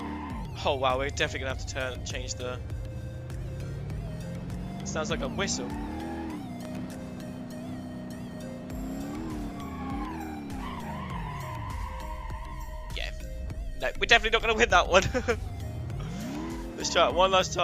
Oh wow, we're definitely gonna have to turn change the. Sounds like a whistle. No, we're definitely not going to win that one. Let's try it one last